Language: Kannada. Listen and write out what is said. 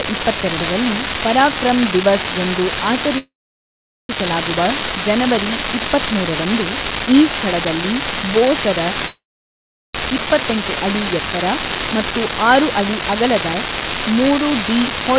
ಇಪ್ಪತ್ತೆರಡರಲ್ಲಿ ಪರಾಕ್ರಮ್ ದಿವಸ್ ಎಂದು ಆಚರಿಸಲಾಗುವ ಜನವರಿ ಇಪ್ಪತ್ತ್ಮೂರರಂದು ಈ ಸ್ಥಳದಲ್ಲಿ ಬೋಸರ ಇಪ್ಪತ್ತೆಂಟು ಅಡಿ ಎತ್ತರ ಮತ್ತು ಆರು ಅಡಿ ಅಗಲದ ಮೂರು ಡಿ